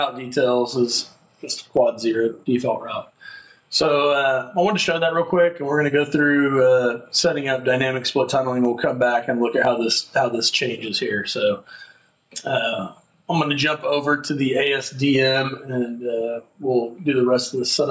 route details is just quad zero default route. So uh, I wanted to show that real quick, and we're going to go through uh, setting up dynamic split tunneling. We'll come back and look at how this how this changes here. So uh, I'm going to jump over to the ASDM, and uh, we'll do the rest of the setup